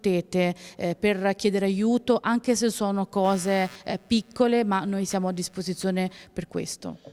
potete eh, per chiedere aiuto, anche se sono cose eh, piccole, ma noi siamo a disposizione per questo.